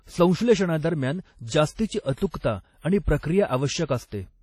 संश्लेषणादरम्यान जास्तीची अचूकता आणि प्रक्रिया आवश्यक असते.